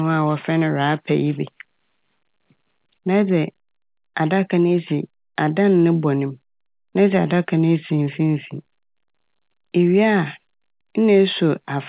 ho a wɔfrɛ no "wrapper" yi bi. Na ɛdze adaka ne esi, adan ne bɔn me mu ma ɛdze adaka no esi mfinfin, ewie na esuo afa